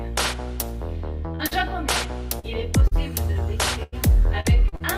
Un japonais, il est possible de décrire.